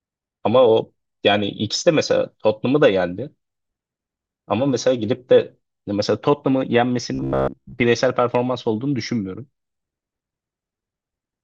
ama o yani ikisi de mesela Tottenham'ı da yendi ama mesela gidip de mesela Tottenham'ı yenmesinin ben bireysel performans olduğunu düşünmüyorum.